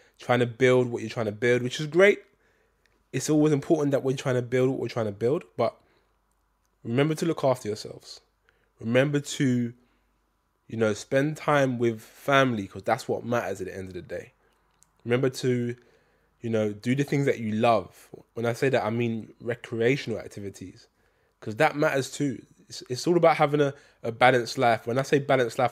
trying to build what you're trying to build, which is great. It's always important that we're trying to build what we're trying to build, but remember to look after yourselves. Remember to, you know, spend time with family because that's what matters at the end of the day. Remember to you know, do the things that you love. When I say that, I mean recreational activities because that matters too. It's, it's all about having a, a balanced life. When I say balanced life,